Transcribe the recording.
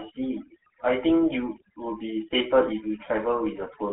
see I think you would be safer if you travel with a tour